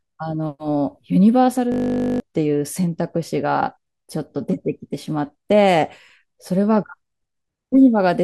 あの、ユニバーサル・っていう選択肢がちょっと出てきてしまって、それはユニバが出